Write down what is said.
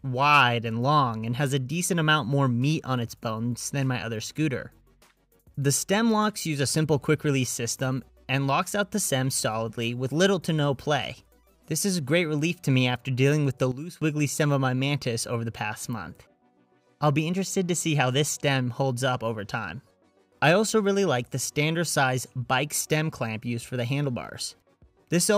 wide and long and has a decent amount more meat on its bones than my other scooter. The stem locks use a simple quick release system and locks out the stem solidly with little to no play. This is a great relief to me after dealing with the loose wiggly stem of my Mantis over the past month. I'll be interested to see how this stem holds up over time. I also really like the standard size bike stem clamp used for the handlebars. This